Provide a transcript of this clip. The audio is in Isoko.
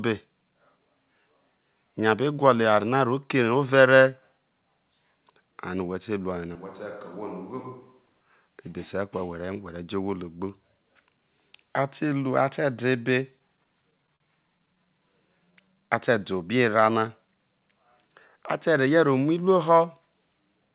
obe yo̱ a be̱ gwolo eware no arro kere overe ano whe te ru oyena whe te ke ohwo na ugho a ti dhe se ke̱ owhe whe re jo o hwo logbo a te ru a re de ebe a tede obe era e na a te renue re mu iruo ho̱